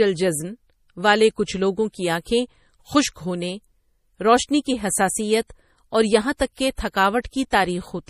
الجضن والے کچھ لوگوں کی آنکھیں خشک ہونے، روشنی کی حساسیت اور یہاں تک کہ تھکاوٹ کی تاریخ ہوتی